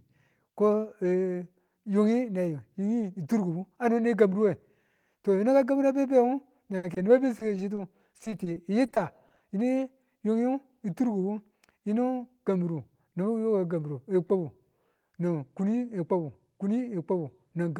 yungi nan yiyu yungi turkubu ano ne kambirwe to yinu ke kambira be nge benge nanke niba be sike sittu siti yitta yinu yungiyu turkubu yinu yinu kambiru ikubu nan kuni kubu nan